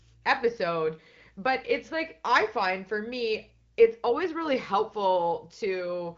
episode but it's like i find for me it's always really helpful to